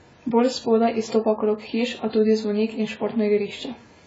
Bolj spodaj izstopa krog hiš, a tudi zvonik in športno igrišče.